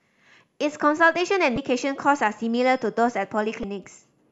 its consultation and medication cost are similar to those at polyclinics